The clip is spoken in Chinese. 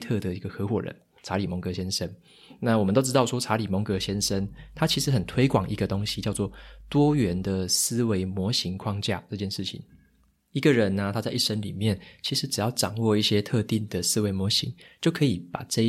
特的一个合伙人，查理蒙格先生。那我们都知道，说查理·蒙格先生他其实很推广一个东西，叫做多元的思维模型框架这件事情。一个人呢，他在一生里面，其实只要掌握一些特定的思维模型，就可以把这一